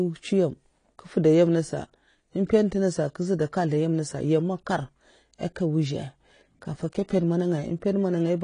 nguts nyèm ngwazlè nyèam mbula sa kafi nkè mpèan ngaya èm mpèna mèn ngaya